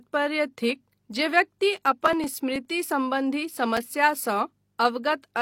तात्पर्य थिक जे व्यक्ति अपन स्मृति सम्बन्धी समस्यासँ अवगत